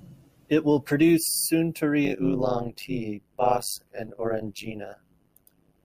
It will produce Suntory Oolong Tea, Boss and Orangina.